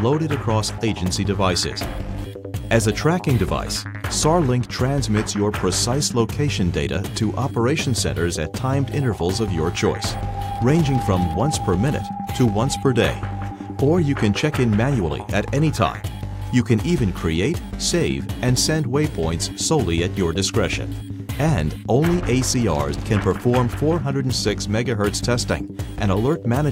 loaded across agency devices. As a tracking device, SARlink transmits your precise location data to operation centers at timed intervals of your choice, ranging from once per minute to once per day. Or you can check in manually at any time. You can even create, save, and send waypoints solely at your discretion. And only ACRs can perform 406 MHz testing and alert